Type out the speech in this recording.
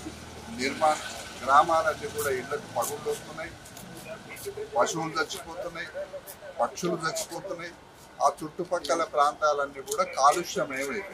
నిర్మాణ గ్రామాలన్నీ కూడా ఇళ్లకు పగులు వస్తున్నాయి పశువులు చచ్చిపోతున్నాయి పక్షులు చచ్చిపోతున్నాయి ఆ చుట్టుపక్కల ప్రాంతాలన్నీ కూడా కాలుష్యం ఏమైపోయింది